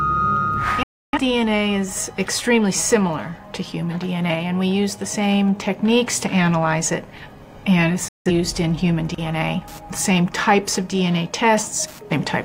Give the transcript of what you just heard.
DNA is extremely similar to human DNA, and we use the same techniques to analyze it. And this used in human DNA. The same types of DNA tests, same types